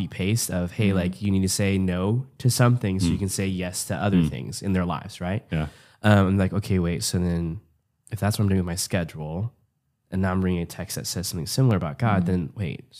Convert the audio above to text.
paste of, hey, mm. like you need to say no to some things so hmm. you can say yes to other hmm. things in their lives, right? Yeah. Um, I'm like, okay, wait. So then if that's what I'm doing with my schedule, and now I'm reading a text that says something similar about God, mm-hmm. then mm. wait,